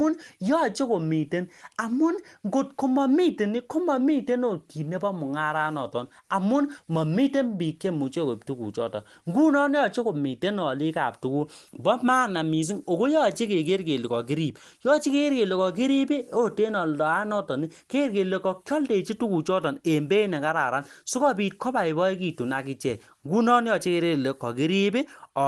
yache komiten. Amun ngotko mamiten, komamiten akot kiy nebo mung'arat noton. Amun, mamiten biik chemuche koip tuguk choton. Ngunon yache komiten alikap tugul. Po maana missing. Ko koyache keker kole kakirip. Yache keker kele kakirip, akot en aldaet noton. Keker kole kakialdechin tugun choton en beit ne kararan. Sikobit koboiboigitun akichek. Ngunon yache iker ele kakirip